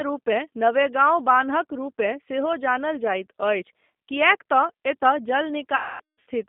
रूपें नवेगाँव बान्हक रूपे सेहो जानल जाइत अछि किएकतँ एतय जल निकाय उपस्थित